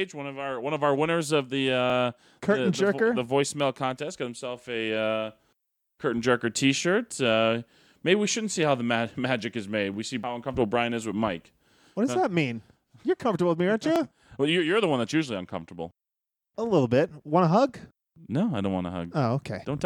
one of our one of our winners of the uh, curtain the, jerker, the, vo- the, voicemail contest, got himself a uh, curtain jerker T-shirt. Uh, maybe we shouldn't see how the ma- magic is made. We see how uncomfortable Brian is with Mike. What does that mean? You're comfortable with me, aren't you? well, you're the one that's usually uncomfortable. A little bit. Want a hug? No, I don't want to hug. Oh, okay. Don't